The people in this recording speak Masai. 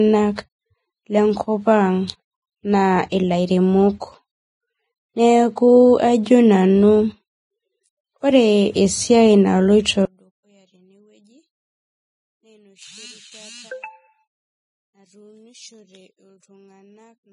lenkopaang na lairemok neaku ajo nanu ore esiai naloto dukuya tenewueji na enoshi rishata natuunishore ltunganak